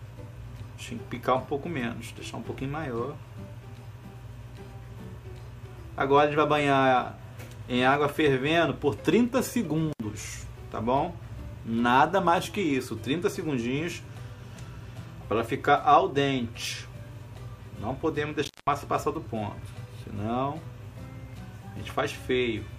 Tinha que picar um pouco menos, deixar um pouquinho maior. Agora a gente vai banhar em água fervendo por 30 segundos, tá bom? Nada mais que isso, 30 segundinhos para ficar al dente. Não podemos deixar massa passar do ponto, senão gente faz feio.